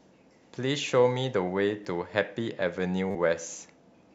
please show me the way to Happy Avenue West